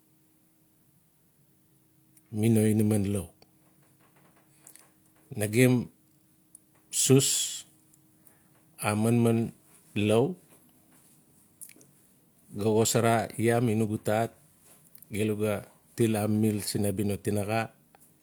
ga xosar iaa mi nugu tat gelu ga til amimil sii abia no tinaxa.